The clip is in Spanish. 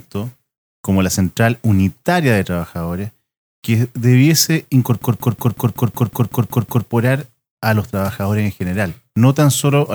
como la Central Unitaria de Trabajadores, que debiese incorporar a los trabajadores en general, no tan solo a